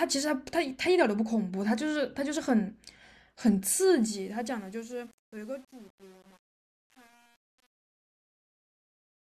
其实他他他一点都不恐怖，他就是他就是很很刺激。他讲的就是有一个主播嘛，他在他上班儿的时候，然